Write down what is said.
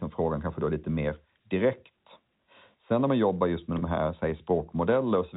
frågan kanske då lite mer direkt. Sen när man jobbar just med de här säg, språkmodeller och så